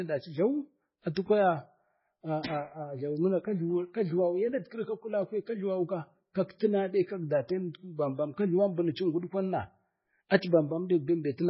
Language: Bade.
daci jlawu. atu kwaya aaa kajluwa wiye adetkiri ka kulukwaye kajluwawka ka kak tuna ne kak daten nutku bambam kajluwan bunacin gukkwanna aci bambam duk bembe